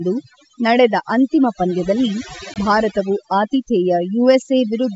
ನಡೆದ ಅಂತಿಮ ಪಂದ್ಯದಲ್ಲಿ ಭಾರತವು ಆತಿಥೇಯ ಯು.ಎಸ್‌.ಎ. ವಿರುದ್ಧ